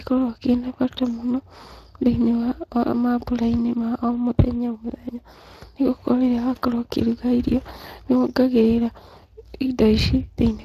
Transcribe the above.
nĩgĩkoragwo kĩna bata mũno, thĩinĩ wa mambura-inĩ ma omũthenya omũthenya, nĩgũkorwo rĩrĩa wakorwo ũkĩruga irio, nĩwongagĩrĩra indo icic thĩinĩ